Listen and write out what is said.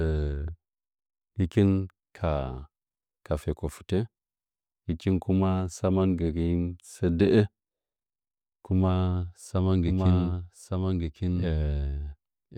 həkin kaa ka feko fɨtə hikin kuma tsaman gɨkin sə də'ə kuma samagɨ kin məngikin